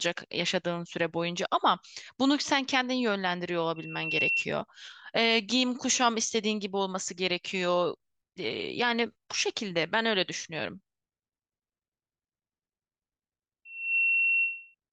olacak yaşadığın süre boyunca ama bunu sen kendin yönlendiriyor olabilmen gerekiyor. Ee, giyim kuşam istediğin gibi olması gerekiyor. Ee, yani bu şekilde ben öyle düşünüyorum.